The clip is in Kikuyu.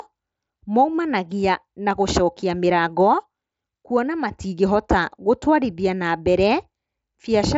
maumanagia na gũcokia mĩrango, kuona matingĩhota gũtwarithia na mbere biacara